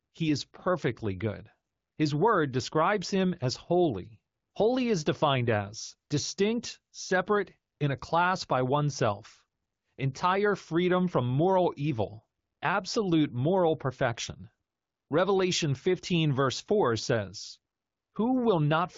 He is perfectly good. His word describes him as holy. Holy is defined as distinct, separate, in a class by oneself, entire freedom from moral evil, absolute moral perfection. Revelation 15, verse 4 says, Who will not